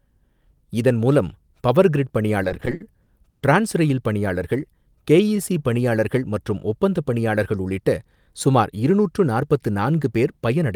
இதன் மூலம், பவர்கிரிட் பணியாளர்கள், டிரான்ஸ்ரயில் பணியாளர்கள், கேஈசி பணியாளர்கள் மற்றும் ஒப்பந்த பணியாளர்கள் உள்ளிட்ட சுமார் இருநூற்று நாற்பத்து நான்கு பேர் பயன்